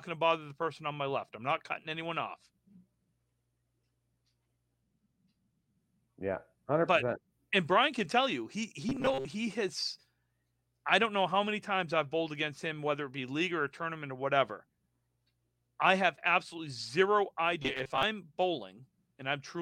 going to bother the person on my left. I'm not cutting anyone off. Yeah, hundred percent. And Brian can tell you he he know he has. I don't know how many times I've bowled against him, whether it be league or a tournament or whatever. I have absolutely zero idea if I'm bowling and I'm truly